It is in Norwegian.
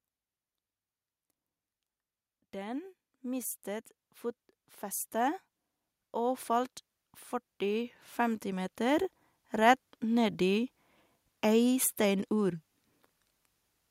- Den mistet fotfestet og falt 40-50 meter rett ned i ei steinur.